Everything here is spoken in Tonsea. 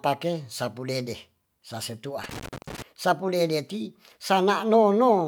mapake sapude'de sase'tu'a sapude'de ti sanak nono